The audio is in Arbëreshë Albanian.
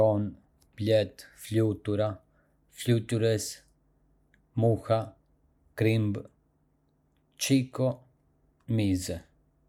lloje insektesh, si mrica, bletë, flutura, fluturuese, muha, krimb, cico dhe mizë. Çdo insekt ka një rol specifik në ekosistem dhe kontribuon në biodiversitet.